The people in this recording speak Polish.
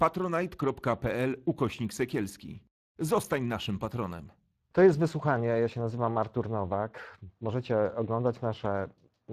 patronite.pl ukośnik sekielski. Zostań naszym patronem. To jest wysłuchanie. Ja się nazywam Artur Nowak. Możecie oglądać nasze